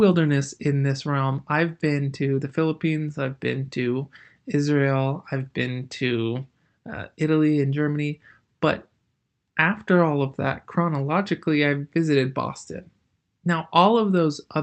wilderness in this realm, I've been to the Philippines, I've been to Israel, I've been to uh, Italy and Germany, but after all of that, chronologically, I visited Boston. Now, all of those